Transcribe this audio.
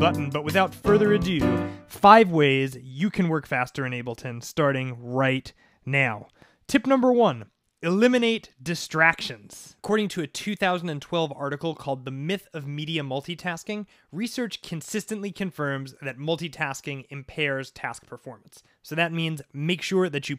button. But without further ado, five ways you can work faster in Ableton starting right now. Tip number one Eliminate distractions. According to a 2012 article called The Myth of Media Multitasking, research consistently confirms that multitasking impairs task performance. So that means make sure that you